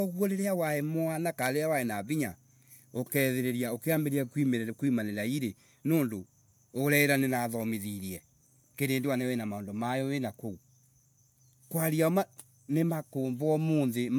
uguo riria wai mwana kana riria wain a rinya, ukethiriria ukiambirir`ia, kui- kuimanira na iri, nondu ureira ni wa thomithirie, kiri wanayo ina maundu mayo nakuo. Kwaria ma nimakura,